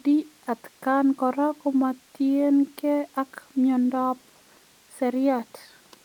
atkaang koraa komatinyegei ak miondoop siryaat